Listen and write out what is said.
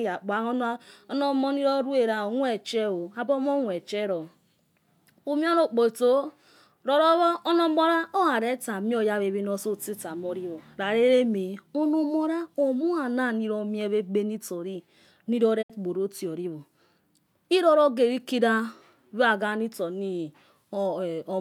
kpo ari ono moniroruera omoicheo abo mowe chieno umie ono kpotso rorowo ono mora orarestani oya wewe notsose samoriwo rari reme onomo ra omoi anano mie wegbe nitsori niro regoro tioriwo irorogeri kira waga nitsoni omoh